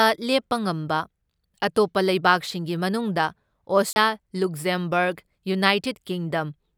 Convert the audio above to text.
ꯂꯦꯞꯄꯉꯝꯕ ꯑꯇꯣꯞꯄ ꯂꯩꯕꯥꯛꯁꯤꯡꯒꯤ ꯃꯅꯨꯡꯗ ꯑꯣꯁꯇ꯭ꯔꯦꯂꯤꯌꯥ, ꯂꯨꯛꯖꯦꯝꯕꯔꯒ, ꯌꯨꯅꯥꯏꯇꯦꯗ ꯀꯤꯡꯗꯝ,